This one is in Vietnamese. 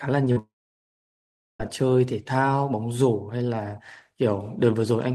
khá là nhiều là chơi thể thao bóng rổ hay là kiểu đợt vừa rồi anh